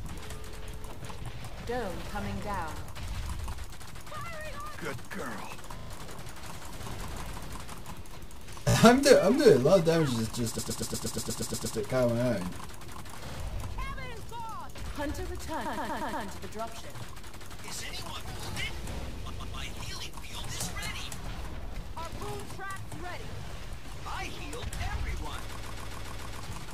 Dome coming down. Good girl. I'm doing I'm doing a lot of damage just just at Calvin Hunter returned to the dropship. Is anyone wounded? My healing field is ready. Our ready. I healed everyone.